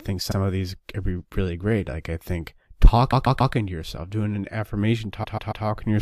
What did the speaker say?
think some of these could be really great. Like I think talking to yourself, doing an affirmation, talking to